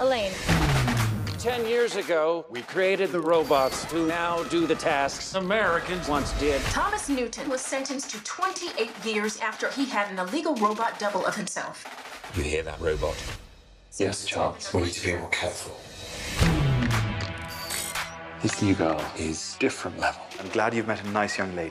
Elaine. Ten years ago, we created the robots who now do the tasks Americans once did. Thomas Newton was sentenced to 28 years after he had an illegal robot double of himself. You hear that, robot? Yes, Charles. We need to be more careful. This new girl is different level. I'm glad you've met a nice young lady.